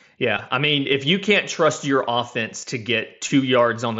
Yeah. I mean, if you can't trust your offense to get two yards on the